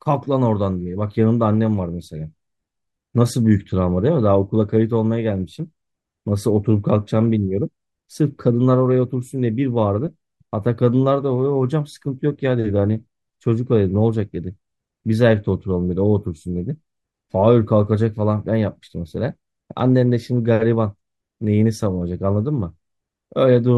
Kalk lan oradan diye. Bak yanımda annem var mesela. Nasıl büyük travma değil mi? Daha okula kayıt olmaya gelmişim. Nasıl oturup kalkacağımı bilmiyorum. Sırf kadınlar oraya otursun diye bir bağırdı. Hatta kadınlar da "Ho- hocam sıkıntı yok ya dedi. Hani çocuk o dedi ne olacak dedi. Biz ayakta oturalım dedi. O otursun dedi. Hayır kalkacak falan filan yapmıştı mesela. Annen de şimdi gariban. Neyini savunacak anladın mı? Öyle